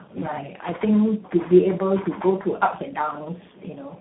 right I think to be able to go to ups and downs you know